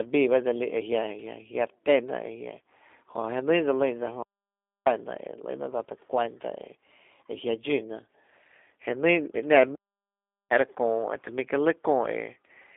bii ba e jiá’ re téna e jiⱥ’, jö nýý dse lýn dsa jö sá na e re lýna dsa ta kuanta e jia’ dxúna je nyy e ‘nⱥ’ra köö e ta jmí’ kié’ lɇ köö e